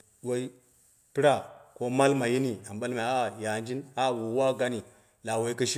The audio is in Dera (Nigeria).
koyi pir- ma yini mɨn ɓale a yanjin a na wuwu a gani to woi